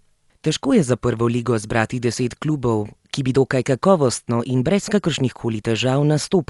Težko je za prvo ligo zbrati deset klubov, ki bi dokaj kakovostno in brez kakršnihkoli težav nastopali